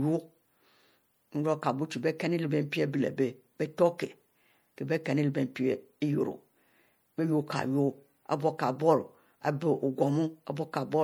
nri ukie kieh buo bie cnue leh mpi abie lehbie, bietukie cnue leh mpi lwuro bie yuo kie yuo, bie buo ro abie ogumu, aribie